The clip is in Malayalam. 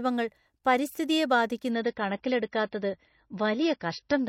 പരിസ്ഥിതിയെ ബാധിക്കുന്നത് കണക്കിലെടുക്കാത്തത് വലിയ കഷ്ടം